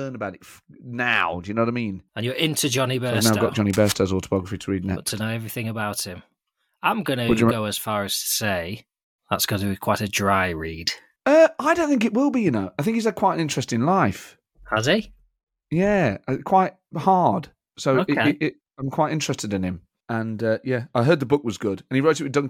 learn about it f- now. Do you know what I mean? And you're into Jonny Bairstow. So now I've got Jonny Bairstow's autobiography to read now. Got to know everything about him. I'm going to go re- as far as to say that's going to be quite a dry read. Uh, I don't think it will be. You know, I think he's had quite an interesting life. Has he? Yeah, uh, quite hard. So okay. it, it, I'm quite interested in him. And uh, yeah, I heard the book was good, and he wrote it with Duncan